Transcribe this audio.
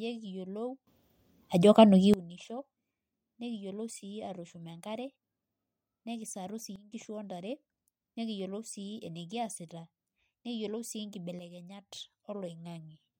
kiyiolou ajo kanu kiunisho nikiyiolou sii atushum enkare nekisaru sii nkishu ontare , nekiyiolou sii enikisaisaita , nekiyiolou sii nkibelkenyata oloingange .